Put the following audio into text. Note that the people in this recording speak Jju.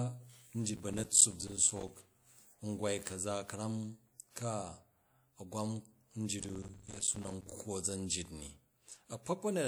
njit ba̱nyet tsuup zu sook ngwai ka̱ram ka a̱gwam njit u yeru na̱n kkwu a̱za̱njit ni, a̱kpak ba̱nyet